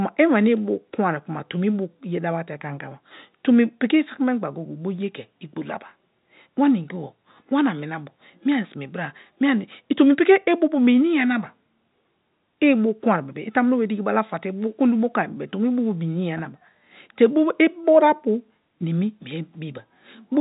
kuma i meni ibu kun kuma tomi ibu yedawa te ke anga ba tomi piki saki memgba go-go-e bo ye ke igbolaben wana ingibo, wana minabo me ani sime bra tomi piki i bubu minini yanaba ibu kun bebe-e i tamuno be diki balafa te bukun dumo kon kuma tomi ibu minini yanaba te bo ibrabo nimi mie biba te bo